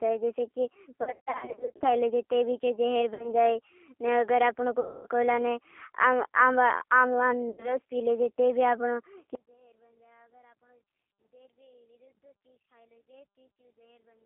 चाहें। जेसे के भटा ने जूद्ध खाये लेजे ते बीचे जेहर जाए। ने अगर आपना कोला ने आमवान रस पी लेजे। ते भी आपना जूद्ध जेहर बन जाए। अगर आप ना देर भी विरुद् खाये लेजे ती जूद्ध जेहर बन